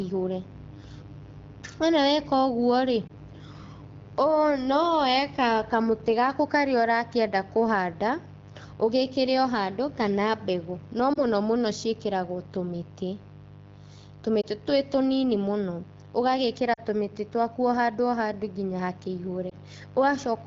tũkĩihũre. Wona weka ũguo-rĩ, no woe kamũtĩ gaku karĩa ũrakĩenda kũhanda, ũgĩkĩre o handũ kana mbegũ, no mũno mũno ciĩkĩragwo tũmĩtĩ, tũmĩtĩ twĩ tũnini mũno ũgagĩkĩra tũmĩtĩ twaku o handũ o handũ kinya hakĩihũre, ũgacoka